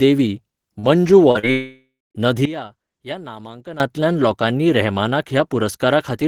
श्रीदेवी, मंजू वॉरियर, नधिया ह्या नामांकनांतल्यान लोकांनी रहमानाक ह्या पुरस्कारा खातीर